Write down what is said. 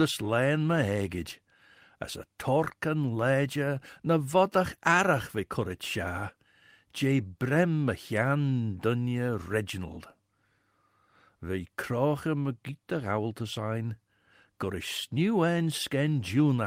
lein ma as a torken ledja na vodach arach vi currit sha, je brem ma dunje Reginald. Vi me ma gita gaul te zijn, gurish snew en sken junach